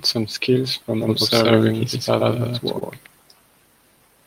some skills from observing his father at work.